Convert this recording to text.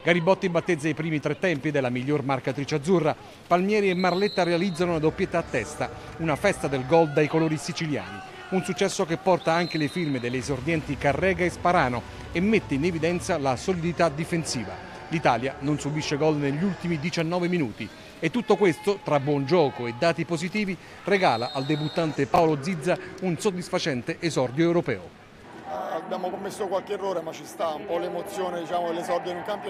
Garibotti battezza i primi tre tempi della miglior marcatrice azzurra, Palmieri e Marletta realizzano una doppietta a testa, una festa del gol dai colori siciliani. Un successo che porta anche le firme delle esordienti Carrega e Sparano e mette in evidenza la solidità difensiva. L'Italia non subisce gol negli ultimi 19 minuti e tutto questo, tra buon gioco e dati positivi, regala al debuttante Paolo Zizza un soddisfacente esordio europeo abbiamo commesso qualche errore ma ci sta un po' l'emozione diciamo, dell'esordio in un campionato